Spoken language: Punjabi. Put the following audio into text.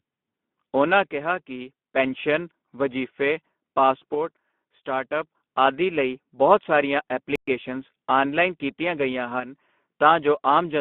ਉਨ੍ਹਾਂ ਕਿਹਾ ਕਿ ਪੈਨਸ਼ਨ, ਵਜ਼ੀਫ਼ੇ, ਪਾਸਪੋਰਟ, ਸਟਾਰਟ ਅੱਪ ਆਦਿ ਲਈ ਬਹੁਤ ਸਾਰੀਆਂ ਐਪਲੀਕੇਸ਼ਨਜ਼ ਆੱਨਲਾਈਨ ਕੀਤੀਆਂ ਗਈਆਂ ਹਨ, ਤਾਂ ਜੋ ਆਮ